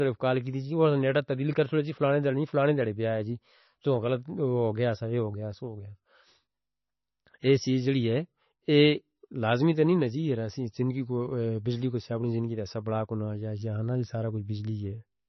طرف کال کیتی جی وہ تے نٹا تبدیل کر سکے جی فلانے دے نہیں فلانے دے بیا ہے جی سو غلط ہو گیا سا یہ ہو گیا سو ہو گیا یہ چیز جڑی ہے یہ لازمی تنی نہ جی ہی رہ سی جن کی بجلی کو آپنی زندگی دا سب بڑا کنوں یا یہاں نال سارا کچھ بجلی ہے